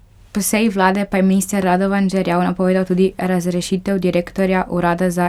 Po seji vlade pa je minister Radovan Žerjav napovedal tudi razrešitev direktorja urada za